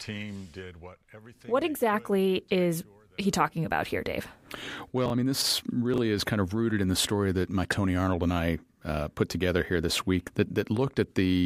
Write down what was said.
team did what everything. What exactly is he talking about here, Dave? Well, I mean, this this really is kind of rooted in the story that my Tony Arnold and I uh, put together here this week that that looked at the